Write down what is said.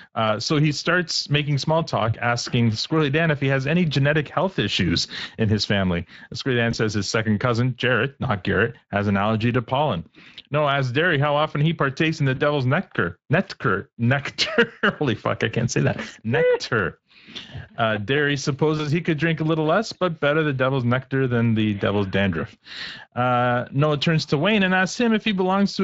Uh, so he starts making small talk, asking Squirrely Dan if he has any genetic health issues in his family. Squirrely Dan says his second cousin Jarrett, not Garrett, has an allergy to pollen. Noah asks Derry how often he partakes in the devil's nectar, nectar, nectar. Holy fuck, I can't say that. Nectar. Uh, Derry supposes he could drink a little less, but better the devil's nectar than the devil's dandruff. Uh, Noah turns to Wayne and asks him if he belongs to